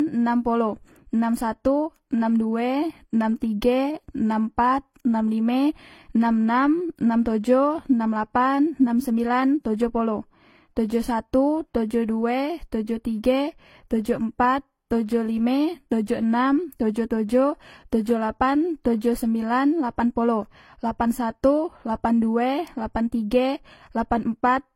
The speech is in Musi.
enam polo enam satu enam due enam tige enam empat enam lime enam enam enam tojo enam lapan enam sembilan tojo polo tojo satu tojo due tojo tige tojo empat tojo lime tojo enam tojo tojo tojo lapan tojo sembilan lapan polo lapan satu lapan due lapan tige lapan empat